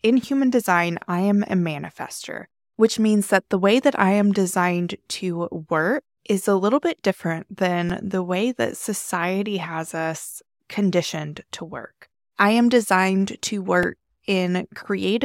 in human design, I am a manifester, which means that the way that I am designed to work is a little bit different than the way that society has us conditioned to work. I am designed to work in creative